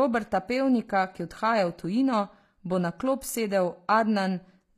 Roberta Pevnika, ki odhaja v tujino, bo na klop sedel Adnan